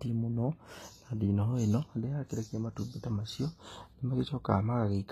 mũno. Na ndinoho ĩno rĩrĩa ya kĩrekia matumbĩ ta macio, nĩ magĩcokaga magagĩikara